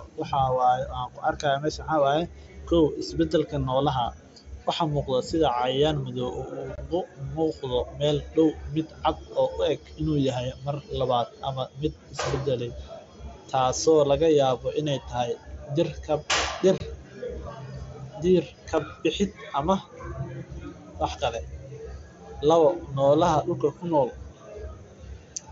arki haayo meeshan wax cad oo is badake laga yaaba inaay tahay dir kabixid oo muuqada